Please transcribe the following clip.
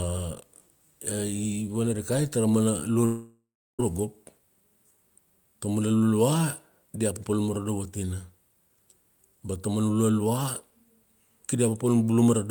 ivana rikai tara aumana lualua vorogop, taumana lualua dia papalum ma ra dovotina, ba taumana lualua kir dia papalum bula ma ra